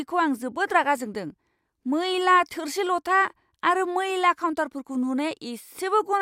आं जोबोद रागा जोंदों। मैला थोरसि लथा आरो मैला काउन्टारफोरखौ नुनाया इसेबो